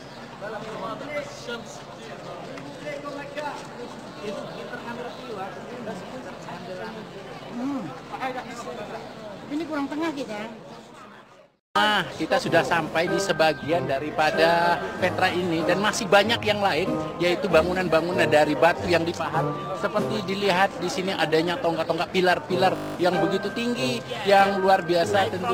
Hmm. Ini kurang tengah kita. Nah, kita sudah sampai di sebagian daripada Petra ini dan masih banyak yang lain yaitu bangunan-bangunan dari batu yang dipahat seperti dilihat di sini adanya tonggak-tonggak pilar-pilar yang begitu tinggi yang luar biasa